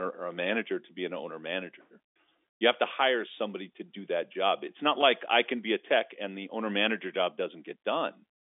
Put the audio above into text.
or a manager to be an owner manager. You have to hire somebody to do that job. It's not like I can be a tech and the owner manager job doesn't get done.